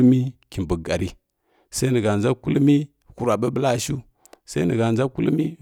kullumi kimbi gari sai nihə nʒa kullumi hura ɓiɓlashu sai nihə nʒa kullumi